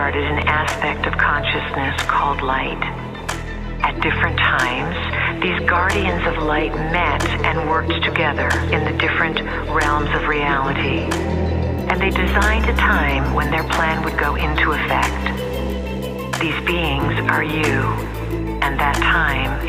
guarded an aspect of consciousness called light. At different times, these guardians of light met and worked together in the different realms of reality. And they designed a time when their plan would go into effect. These beings are you, and that time